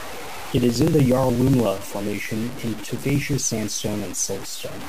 It is in the Yarralumla Formation in Tuffacious sandstone and siltstone.